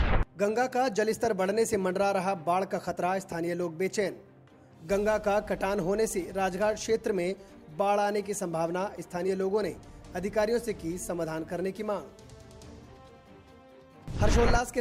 गंगा का जलस्तर बढ़ने से मंडरा रहा बाढ़ का खतरा स्थानीय लोग बेचैन गंगा का कटान होने से राजघाट क्षेत्र में बाढ़ आने की संभावना स्थानीय लोगों ने अधिकारियों से की समाधान करने की मांग हर्षोल्लास के